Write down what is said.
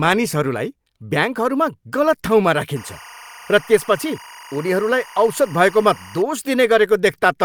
मानिसहरूलाई ब्याङ्कहरूमा गलत ठाउँमा राखिन्छ, र त्यसपछि उनीहरूलाई औसत भएकोमा दोष दिने गरेको देख्दा